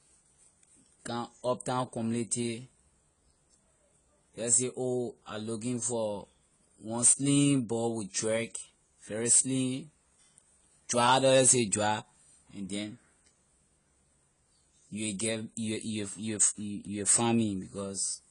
come uptown community just say oh I looking for one slim boy with dread very slim dry leh just say dry and then you will get you will you will you will you will find me because